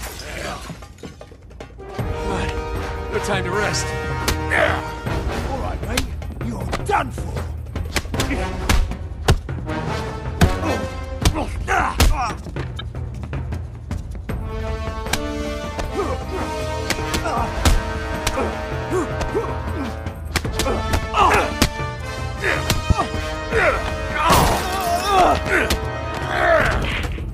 time to rest.